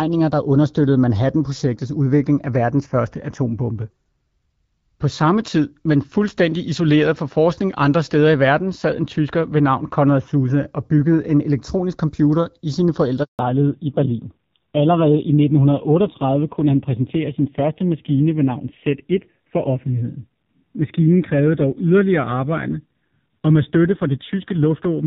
beregninger, der understøttede Manhattan-projektets udvikling af verdens første atombombe. På samme tid, men fuldstændig isoleret fra forskning andre steder i verden, sad en tysker ved navn Konrad Zuse og byggede en elektronisk computer i sine forældres lejlighed i Berlin. Allerede i 1938 kunne han præsentere sin første maskine ved navn Z1 for offentligheden. Maskinen krævede dog yderligere arbejde, og med støtte fra det tyske luftåben